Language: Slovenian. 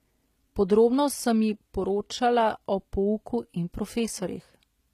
Podrobno sem ji poročala o pouku in profesorjih.